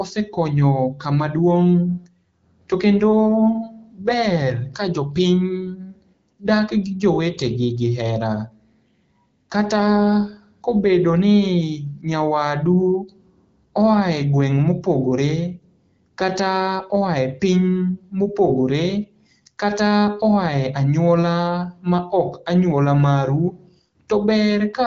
osekonyo kamaduong' to kendo ber ka jopiny dak gi jowetegi gi hera. Kata kobedoni nyawadu oae gweng' mopogore, kata oae piny mopogore, kata oae anyuola ma ok anyuola maru, to ber ka